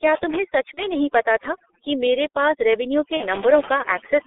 क्या तुम्हें सच नहीं पता था कि मेरे पास रेवेन्यू के नंबरों का ऐक्सेस